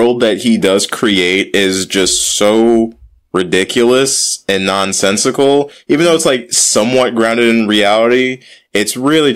that he does create is just so ridiculous and nonsensical. Even though it's like somewhat grounded in reality, it's really